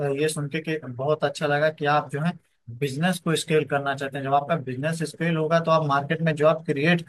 ये सुन के कि बहुत अच्छा लगा कि आप जो है बिजनेस को स्केल करना चाहते हैं जब आपका बिजनेस स्केल होगा तो आप मार्केट में जॉब क्रिएट